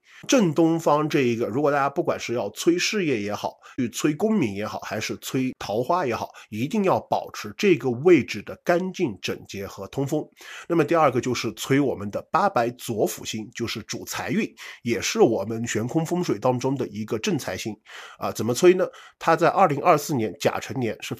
正东方这一个，如果大家不管是要催事业也好，去催功名也好，还是催桃花也好，一定要保持这个位置的干净整洁和通风。那么第二个就是催我们的八白左辅星，就是。是主财运，也是我们悬空风水当中的一个正财星，啊，怎么催呢？它在二零二四年甲辰年是